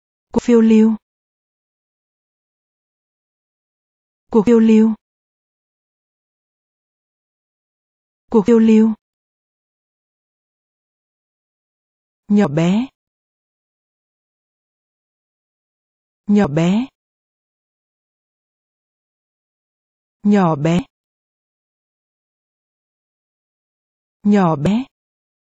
cuộc phiêu lưu cuộc phiêu lưu cuộc phiêu lưu nhỏ bé nhỏ bé nhỏ bé nhỏ bé